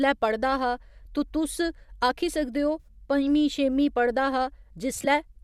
पढ़दा हा तु तुस आक्खी सकदे ओ पंञमी छेमीं पढ़दा हा जिसलै